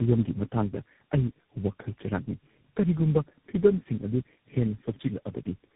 ꯐꯤꯕꯝꯒꯤ ꯃꯇꯥꯡꯗ ꯑꯩ ꯋꯥꯈꯜ ꯆꯥꯔꯥꯡꯅꯩ꯫ ꯀꯔꯤꯒꯨꯝꯕ ꯐꯤꯚꯝꯁꯤꯡ ꯑꯗꯨ ꯍꯦꯟꯅ ꯁꯣꯛꯆꯤꯜꯂꯛꯂꯕꯗꯤ